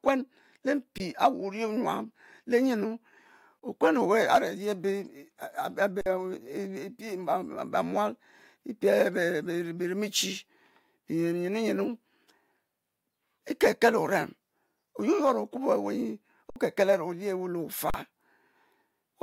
lem mpi awu ori nyuam le nyenu okuen owe are ye abe abe eee epie benwual epie eee berem chinn nyinu nyinu ikekel orem oyuo yuor okubo awue nyi okekel are olie ewu le ofe